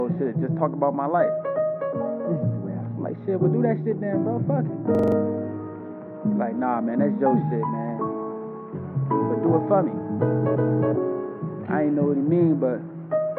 shit. Just talk about my life. I'm like, shit, well, do that shit then, bro. Fuck it. He's like, nah, man, that's your shit, man. But do it for me. I ain't know what he mean, but